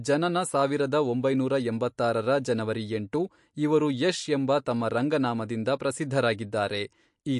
ಜನನ ಸಾವಿರದ ಒಂಬೈನೂರ ಎಂಬತ್ತಾರರ ಜನವರಿ ಎಂಟು, ಇವರು ಯಶ್ ಎಂಬ ತನ್ನ ರಂಗನಾಮದಿಂದ ಪ್ರಸಿದ್ಧರಾಗಿದ್ದಾರೆ,